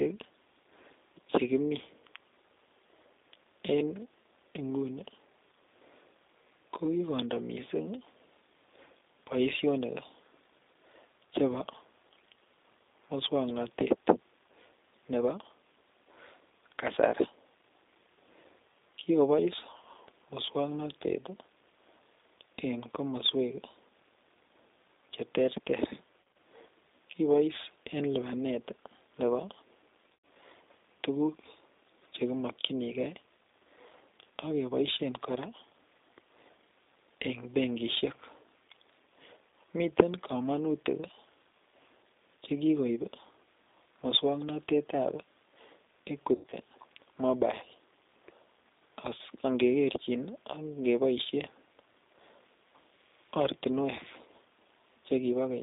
chekimiten en inguni kokikondo missing' boisionik chebo muswoknotet nebo kasari kikobois muswoknotet en komoswek cheterter kibois en libanet nemokyinigee ak iboishen koraa en benkishek, miten komonutik ii chekikoib muswoknotetab Equity mobile ak ngekerjin ak ngeboishen ortinwek chekibo keny